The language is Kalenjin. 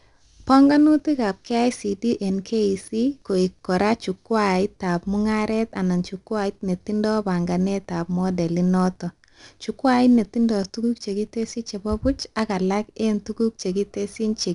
Banganutikab KICD eng KEC koek kora chukwaitab mugaret anan chukwait netindoi banganetab modelit-noto, chukwait netindoi tuguk chekitesyi chebo buch ak alak eng tuguk chekitesyi